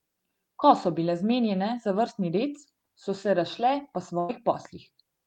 Ko so bile zmenjene za vrstni red, so se razšle po svojih poslih.